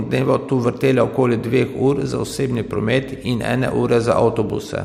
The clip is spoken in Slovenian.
dneva tu vrtele okoli dveh ur za osebni promet in ene ure za avtobuse.